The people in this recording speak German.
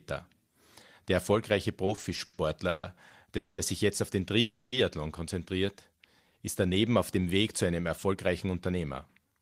Meter. Der erfolgreiche Profisportler, der sich jetzt auf den Triathlon konzentriert, ist daneben auf dem Weg zu einem erfolgreichen Unternehmer.